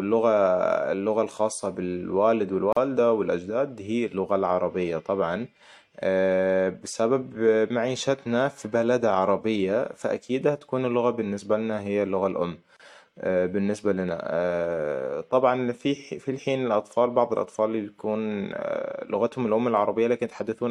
واللغة اللغة الخاصة بالوالد والوالدة والأجداد هي اللغة العربية طبعا. بسبب معيشتنا في بلد عربية فأكيد هتكون اللغة بالنسبة لنا هي اللغة الأم. بالنسبة لنا طبعاً في حي -في الحين الأطفال بعض الأطفال يكون لغتهم الأم العربية لكن يتحدثون